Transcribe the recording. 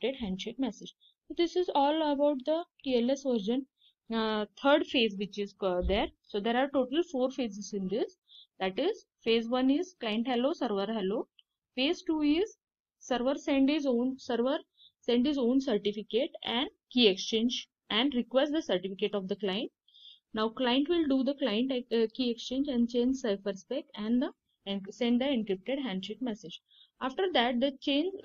encrypted handshake message. So this is all about the TLS version uh, third phase which is uh, there. So there are total four phases in this. That is phase one is client hello, server hello. Phase two is server send his own server send his own certificate and key exchange and request the certificate of the client now client will do the client uh, key exchange and change cipher spec and the and send the encrypted handshake message after that the change